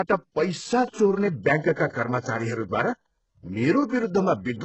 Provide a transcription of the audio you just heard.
पैसा चोर्ने ब्याङ्कका कर्मचारीहरूद्वारा मेरो विरुद्धमा विद्रोह